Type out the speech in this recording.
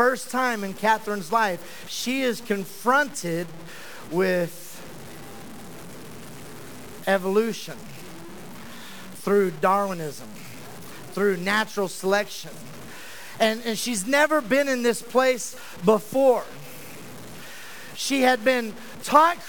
first time in Catherine's life, she is confronted with evolution through Darwinism through natural selection. And, and she's never been in this place before. She had been taught